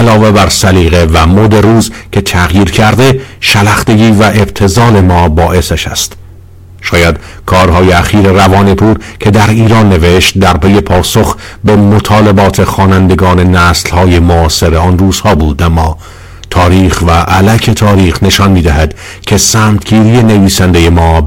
علاوه بر سلیقه و مد روز که تغییر کرده شلختگی و ابتزال ما باعثش است شاید کارهای اخیر پور که در ایران نوشت در پی پاسخ به مطالبات خوانندگان نسلهای معاصر آن روزها بود اما تاریخ و علک تاریخ نشان می دهد که سمتگیری نویسنده ما به